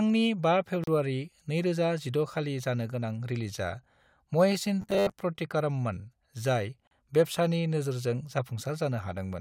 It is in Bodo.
5 फेब्रुवारि 2016 खालि जानो गोनां रिलीजआ महेशिन्ते प्रतिकारममोन, जाय बेब्सानि नोजोरजों जाफुंसार जानो हादोंमोन।